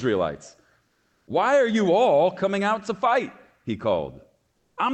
Israelites. Why are you all coming out to fight? He called. I'm